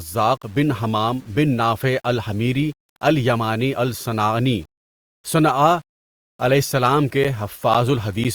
الرزاق بن ہمام بن نافع الحمیری الیمانی الصنعانی، صنؑعاء کے حفاظ الحدیث